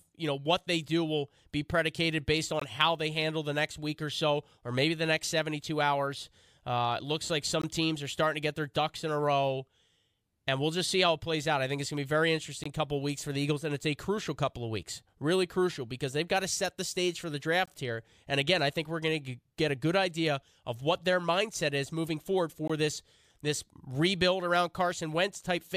you know what they do will be predicated based on how they handle the next week or so, or maybe the next 72 hours. Uh, it looks like some teams are starting to get their ducks in a row and we'll just see how it plays out. I think it's going to be very interesting couple of weeks for the Eagles, and it's a crucial couple of weeks, really crucial because they've got to set the stage for the draft here. And again, I think we're going to get a good idea of what their mindset is moving forward for this this rebuild around Carson Wentz type